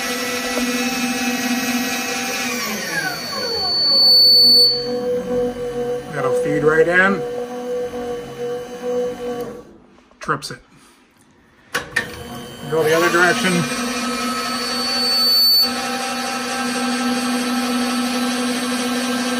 That'll feed right in. Trips it. Go the other direction.